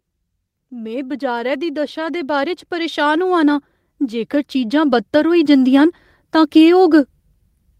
में बजारै दी दशा दे बारे च परेशान होआ नां। जेकर चीजां बद्तर होई जंदियां न तां केह् होग?